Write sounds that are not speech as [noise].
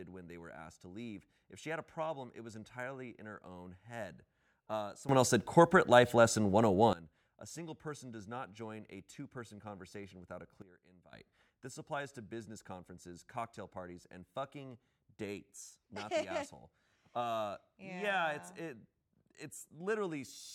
when they were asked to leave if she had a problem it was entirely in her own head uh, someone else said corporate life lesson 101 a single person does not join a two person conversation without a clear invite. This applies to business conferences, cocktail parties, and fucking dates, not the [laughs] asshole. Uh, yeah. yeah, it's, it, it's literally